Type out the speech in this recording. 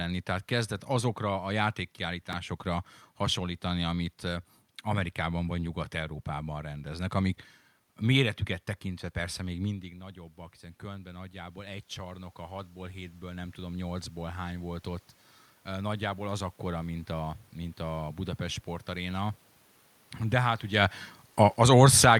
jelenni, tehát kezdett azokra a játékkiállításokra hasonlítani, amit uh, Amerikában vagy Nyugat-Európában rendeznek, amik méretüket tekintve persze még mindig nagyobbak, hiszen Kölnben nagyjából egy csarnok a 6-ból, 7-ből, nem tudom 8-ból hány volt ott, nagyjából az akkora, mint a, mint a Budapest Sportaréna, de hát ugye az ország és a